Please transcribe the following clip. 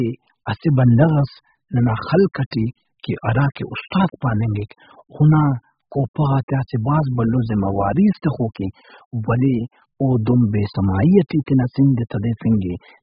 اسہ بندغ ئس ننا خلق ئٹی کہ ہراکہ استاد پاننگک۔ اونا کوپغاتے آ اسہ بھاز بھلو ذمہ واریِس تخوک اے ولے اودہن بے سمائی ئٹے تینا زند ئے تدیفنگ اے،